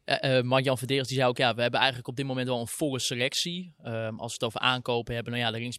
Uh, uh jan Verderens die zei ook, ja, we hebben eigenlijk op dit moment wel een volle selectie. Ehm, als we het over aankopen hebben, nou ja,